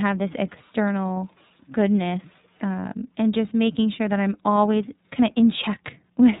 have this external goodness um, and just making sure that I'm always kind of in check with